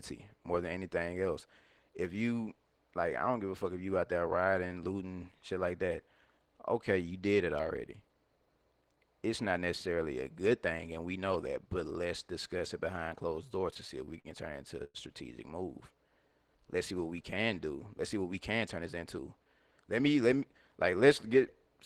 more than anything else. If you like, I don't give a fuck if you out there rioting, looting, shit like that. Okay, you did it already. It's not necessarily a good thing, and we know that. But let's discuss it behind closed doors to see if we can turn it into a strategic move let's see what we can do. Let's see what we can turn this into. Let me let me like let's get